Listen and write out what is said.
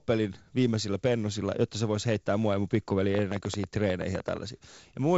Opelin viimeisillä pennosilla, jotta se voisi heittää mua ja mun pikkuveli erinäköisiin treeneihin ja tällaisia. Ja